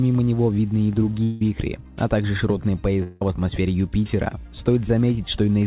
Помимо него видны и другие вихри, а также широтные пояса в атмосфере Юпитера. Стоит заметить, что и на